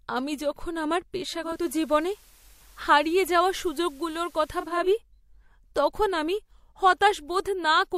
আমি যখন আমার পেশাগত জীবনে হারিয়ে যাওয়া সুযোগগুলোর কথা ভাবি তখন আমি হতাশ বোধ না